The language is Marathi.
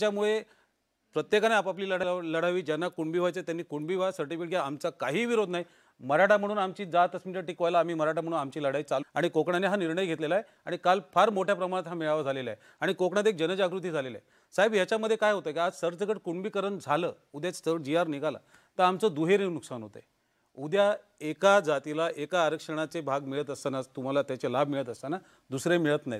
त्याच्यामुळे प्रत्येकाने आपापली लढाई लढावी ज्यांना कुणबी व्हायचे त्यांनी कुणबी व्हा सर्टिफिकेट घ्या आमचा काही विरोध नाही मराठा म्हणून आमची जात अस्मिता टिकवायला आम्ही मराठा म्हणून आमची लढाई चालू आणि कोकणाने हा निर्णय घेतलेला आहे आणि काल फार मोठ्या प्रमाणात हा मेळावा झालेला आहे आणि कोकणात एक जनजागृती झालेली आहे साहेब याच्यामध्ये काय होतं की आज सरजगड कुणबीकरण झालं उद्याच सर जी आर निघाला तर आमचं दुहेरी नुकसान होतं उद्या एका जातीला एका आरक्षणाचे भाग मिळत असताना तुम्हाला त्याचे लाभ मिळत असताना दुसरे मिळत नाहीत